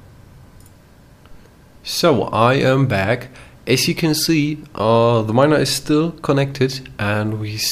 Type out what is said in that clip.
So I am back. As you can see, uh, the miner is still connected and we